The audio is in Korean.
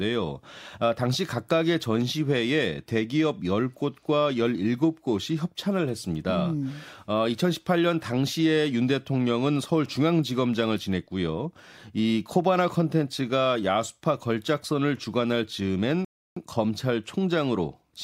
아, 당시 각각의 전시회에 대기업 10곳과 17곳이 협찬을 했습니다. 음. 어, 2018년 당시에 윤 대통령은 서울중앙지검장을 지냈고요. 이 코바나 콘텐츠가 야수파 걸작선을 주관할 즈음엔 검찰총장 부장으로